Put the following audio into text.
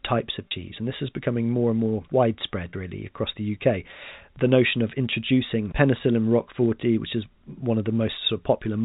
types of cheese. And this is becoming more and more widespread, really, across the UK. The notion of introducing penicillin roqueforti, which is one of the most sort of popular